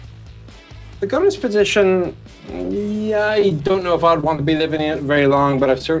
The governor's position, yeah, I don't know if I'd want to be living in it very long, but I've certainly